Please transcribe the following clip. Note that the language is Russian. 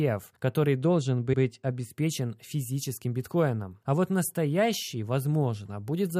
который должен быть обеспечен физическим биткоином. А вот настоящий, возможно, будет